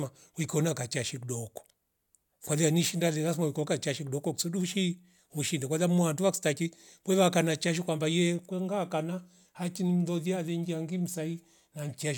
uwikona kachia shimvudoko falia ni shinda le lazima ikoka cha shi kdoko kusudi vushi ushinde kwaza muwa staki kwevaka na shaju kwamba kwenga kana achi ni mlolia aliengia ngim sahi na njesche